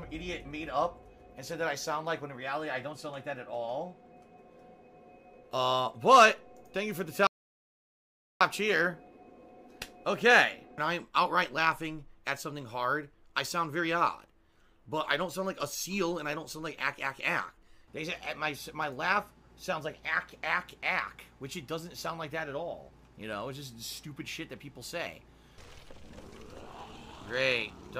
idiot made up and said that I sound like, when in reality, I don't sound like that at all. Uh, but, thank you for the top cheer. Okay. when I'm outright laughing at something hard. I sound very odd. But I don't sound like a seal, and I don't sound like ack, ack, ack. They say, eh, my, my laugh sounds like ack, ack, ack, which it doesn't sound like that at all. You know, it's just stupid shit that people say. Great.